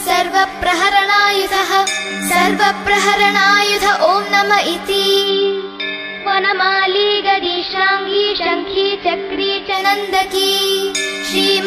सर्वप्रहरणायुधः सर्वप्रहरणायुध ॐ नम इति वनमाली गदि शृङ्गी शङ्खी चक्री च नन्दकी